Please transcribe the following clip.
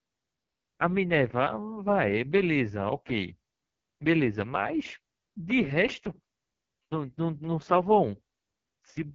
A Minerva "Ah, vai, beleza, ok. Beleza, mas de resto, não, não, não salva um. Se,